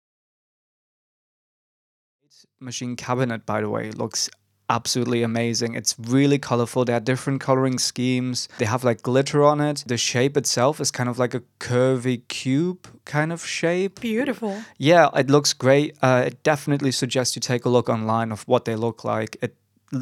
So, Computer Space was released, and the arcade machine cabinet, by the way, looks absolutely amazing. It's really colorful. There are different coloring schemes. They have like glitter on it. The shape itself is kind of like a curvy cube kind of shape. Beautiful. Yeah, it looks great. Uh, I definitely suggest you take a look online of what they look like. It